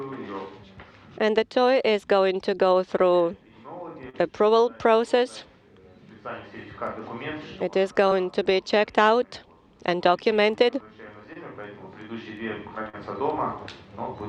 And the toy is going to go through approval process. It is going to be checked out and documented.